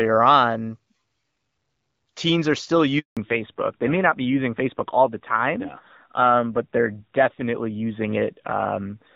on, teens are still using Facebook. They yeah. may not be using Facebook all the time, yeah. um, but they're definitely using it um,